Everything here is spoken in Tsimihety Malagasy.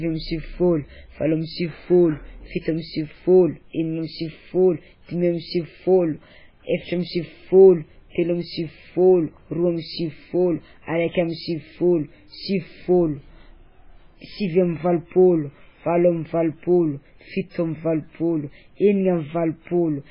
amby sivifôlo, valo amby sivifôlo, fito amby sivifôlo, eniny amby sivifôlo, dimy amby sivifôlo, efatra amby sivifôlo, telo amby sivifôlo, roa amby sivifôlo, araiky amby sivifôlo, sivy fôlo, sivy amby valopôlo, valo amby valopôlo, fito amby valopôlo, eniny amby valopôlo,